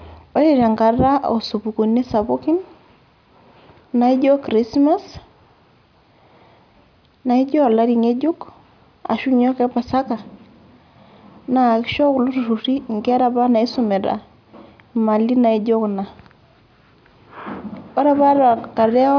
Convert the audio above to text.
Ore tenkata osupukuuni sapukin, naijo Christmas, naijo olari ng'ejuk, ashunye ake pasaka, naa kisho kulo turrurri inkera apa naisumita, imali naijo kuna. Ore apa tenkata e